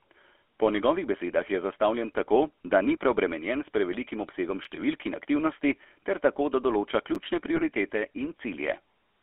Po njegovih besedah je zastavljen tako, da ni preobremenjen s prevelikim obsegom številk in aktivnosti ter tako, da določa ključne prioritete in cilje.